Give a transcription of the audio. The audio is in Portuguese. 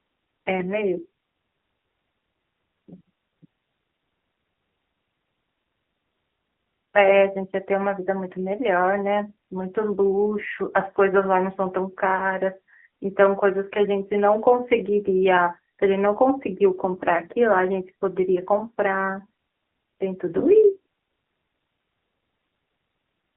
É mesmo. É, a gente ia ter uma vida muito melhor, né? Muito luxo, as coisas lá não são tão caras. Então, coisas que a gente não conseguiria, se a gente não conseguiu comprar aqui lá, a gente poderia comprar. Tem tudo